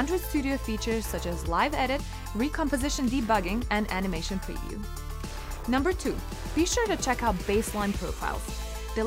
Android Studio features such as live edit, recomposition debugging, and animation preview. Number 2. Be sure to check out Baseline Profiles. They